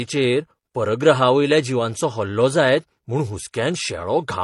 परग्रहावयल्या जिवांचो हल्लो जायत म्हूण हुसक्यान शेळो घाम